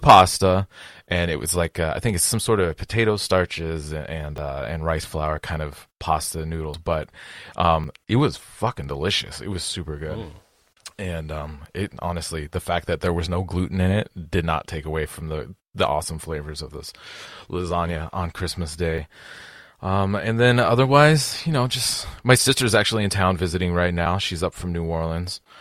pasta and it was like uh, I think it's some sort of potato starches and uh, and rice flour kind of pasta noodles, but um, it was fucking delicious. It was super good. And um, it honestly, the fact that there was no gluten in it did not take away from the the awesome flavors of this lasagna on Christmas Day. Um, and then otherwise, you know, just my sister's actually in town visiting right now. She's up from New Orleans,